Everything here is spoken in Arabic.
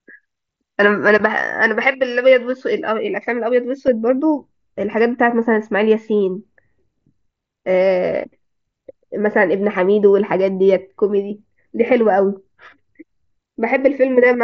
انا انا بح... انا بحب الابيض واسود الأ- الافلام الابيض واسود برضو الحاجات بتاعت مثلا اسماعيل ياسين آه مثلا ابن حميد والحاجات ديت كوميدي دي حلوه قوي بحب الفيلم ده مع